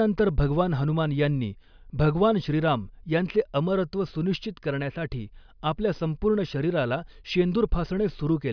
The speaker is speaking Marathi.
त्यानंतर भगवान हनुमान यांनी, भगवान श्रीराम यांचे अमरत्व सुनिश्चित करण्यासाठी आपल्या संपूर्ण शरीराला शेंदूर फासणे सुरू